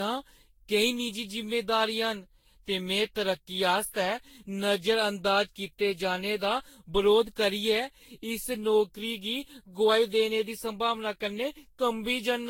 केईं निजी जिम्मेदारियां न ते में तरक्की आस्तै नजरअंदाज कीते जाने दा बरोध करियै इस नौकरी गी गोआई देने दी संभावना कन्नै कंबी जन्नां।